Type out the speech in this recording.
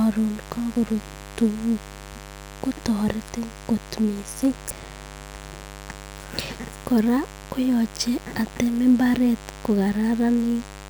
korun kokorut tukuk kotoretin kot missing. Koraa koyoche atem imbaret ko kararanit